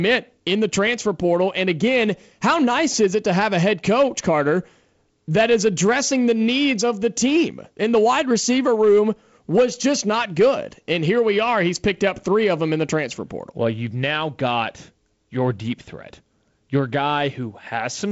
commit in the transfer portal. And again, how nice is it to have a head coach, Carter, that is addressing the needs of the team? In the wide receiver room, was just not good. And here we are. He's picked up three of them in the transfer portal. Well, you've now got your deep threat your guy who has some